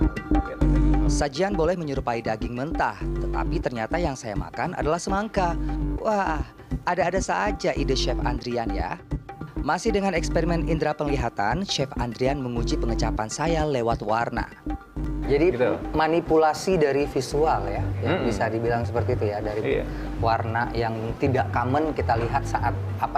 Sajian boleh menyerupai daging mentah, tetapi ternyata yang saya makan adalah semangka. Wah, ada-ada saja ide Chef Andrian ya. Masih dengan eksperimen indera penglihatan, Chef Andrian menguji pengecapan saya lewat warna. Jadi gitu. manipulasi dari visual ya, mm -hmm. bisa dibilang seperti itu ya dari yeah. warna yang tidak common kita lihat saat apa